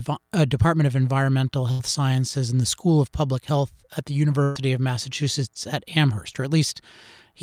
De- uh, Department of Environmental Health Sciences in the School of Public Health at the University of Massachusetts at Amherst, or at least